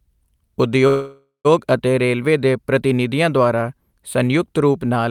ਉਦਯੋਗ ਅਤੇ ਰੇਲਵੇ ਦੇ ਪ੍ਰਤੀਨਿਧੀਆਂ ਦਆਰਾ ਸੰਯੁਕਤ ਰੂਪ ਨਾਲ